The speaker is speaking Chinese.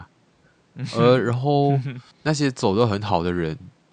呃，然后那些走得很好的人，